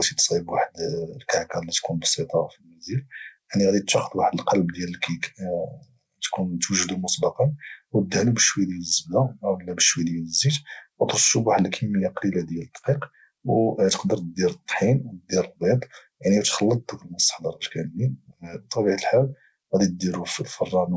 بغيتي تصايب واحد الكعكه اللي تكون بسيطه المنزل يعني غاتاخذ واحد القلب ديال الكيكه مسبقا والدهنوا بشويه ديال الزبده اولا بشويه ديال الزيت وترشوا بواحد كميه ديال الدقيق وتقدر تدير الطحين ودير البيض يعني وتخلط ذوك مستحضرات كاملين بطبيعه الحال غداره في الفران